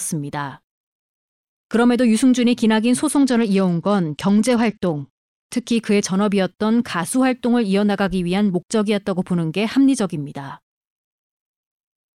있었습니다. 그럼에도 유승준이 기나긴 소송전을 이어온 건 경제 활동, 특히 그의 전업이었던 가수 활동을 이어나가기 위한 목적이었다고 보는 게 합리적입니다.